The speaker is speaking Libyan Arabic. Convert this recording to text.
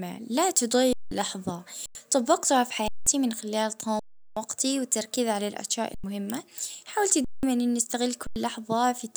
يوقفك، كل غلطة هي درس طبقتها في آآ حياتي كيف نواجه تحديات جديدة، ونخدم على روحي بخوف